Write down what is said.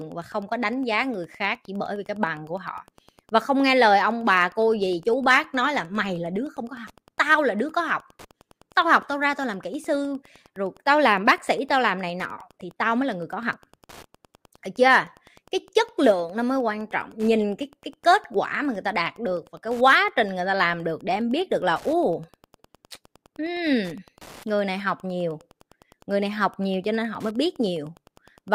và không có đánh giá người khác chỉ bởi vì cái bằng của họ và không nghe lời ông bà cô gì chú bác nói là mày là đứa không có học tao là đứa có học tao học tao ra tao làm kỹ sư rồi tao làm bác sĩ tao làm này nọ thì tao mới là người có học được chưa cái chất lượng nó mới quan trọng nhìn cái cái kết quả mà người ta đạt được và cái quá trình người ta làm được để em biết được là u uh, người này học nhiều người này học nhiều cho nên họ mới biết nhiều và